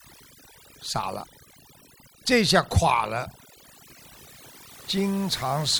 傻了，这下垮了。经常受